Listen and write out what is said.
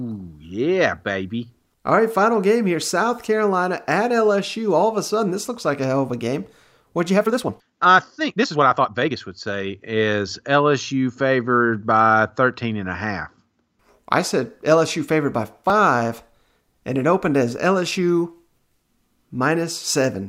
yeah, baby. All right, final game here. South Carolina at LSU. All of a sudden, this looks like a hell of a game. What'd you have for this one? I think this is what I thought Vegas would say is LSU favored by 13 and a half. I said LSU favored by 5 and it opened as LSU minus seven.